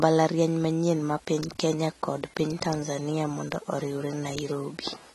mbalariany manyien ma piny Kenya kod piny Tanzania mondo oriwre Nairobi.